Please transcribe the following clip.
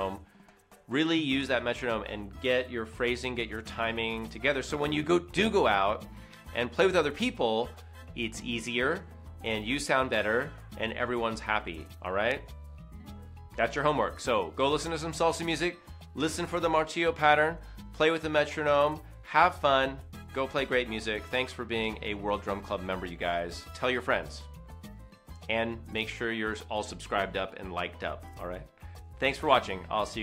Really use that metronome and get your phrasing, get your timing together. So when you go do go out and play with other people, it's easier and you sound better and everyone's happy, all right? That's your homework. So go listen to some salsa music, listen for the martillo pattern, play with the metronome, have fun. Go play great music. Thanks for being a World Drum Club member, you guys. Tell your friends. And make sure you're all subscribed up and liked up, all right? Thanks for watching. I'll see you